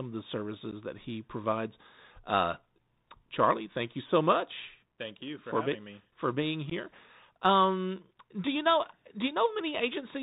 of the services that he provides. Uh, Charlie, thank you so much. Thank you for, for having be- me for being here. Um, do you know do you know many agencies